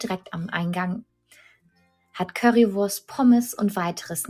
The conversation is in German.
direkt am Eingang hat Currywurst, Pommes und weitere